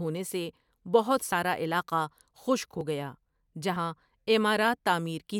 ہونے سے بہت سارا علاقہ خشک ہو گیا جہاں عمارات تعمیر کی